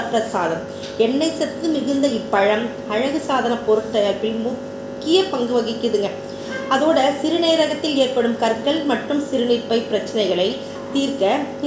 வரப்பிரசாதம் எண்ணெய் சத்து மிகுந்த இப்பழம் அழகு சாதன தயாரிப்பில் முக்கிய பங்கு வகிக்குதுங்க அதோட சிறுநீரகத்தில் ஏற்படும் கற்கள் மற்றும் சிறுநீர்ப்பை பிரச்சனைகளை தீர்க்க